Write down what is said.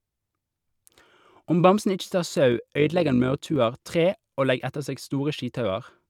Om bamsen ikkje tar sau, øydelegg han maurtuer, tre og legg etter seg store skithaugar.